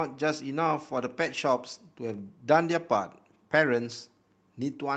just enough for the pet shops to have done their part parents need to